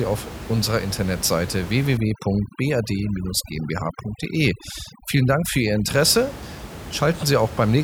auf unserer Internetseite www.bad-gmbh.de. Vielen Dank für Ihr Interesse. Schalten Sie auch beim